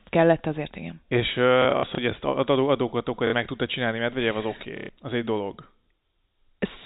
kellett azért, igen. És az, hogy ezt adogatóként meg tudta csinálni mert vegyem, az oké. Okay. Az egy dolog.